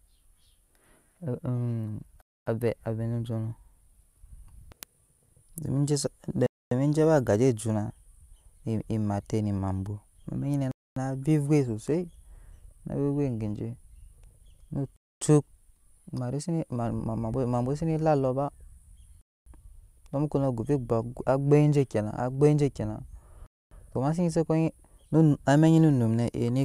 abe ave jo jo nɔ domi jesu domi je we agaje eju na emate ne emabwlo a mɛk nyinɛ na voivoi sosoi na voivoi ege je no cuk zene lalo ba se mukono gbashe go agbai je kyena agbai jekyena to ma se nyi se konyi amɛk nyine no num eniko